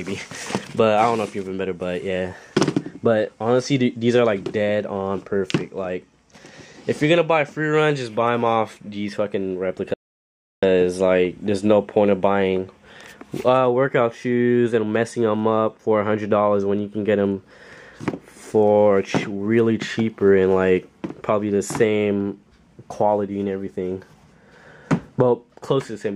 maybe. but I don't know if even better, but yeah. But honestly, th these are like dead on perfect. Like, if you're gonna buy free run, just buy them off these fucking replica cause like there's no point of buying uh, workout shoes and messing them up for a hundred dollars when you can get them for ch really cheaper and like probably the same quality and everything. Well, close to the same